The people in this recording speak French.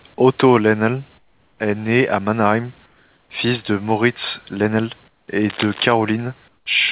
Otto Lenel est né à Mannheim, fils de Moritz Lenel et de Caroline Scheuer.